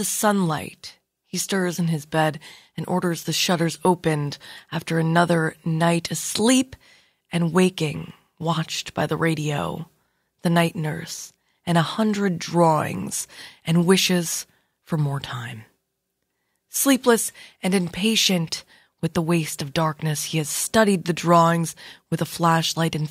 sunlight. He stirs in his bed and orders the shutters opened after another night asleep and waking, watched by the radio, the night nurse, and a hundred drawings and wishes for more time. Sleepless and impatient, with the waste of darkness. He has studied the drawings with a flashlight and